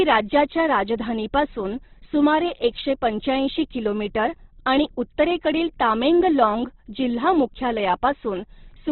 राज्याच्या राजधानीपासून सुमारे एकशे पंचाऐंशी किलोमीटर आणि उत्तरेकडील तामेंगलॉंग जिल्हा मुख्यालयापासून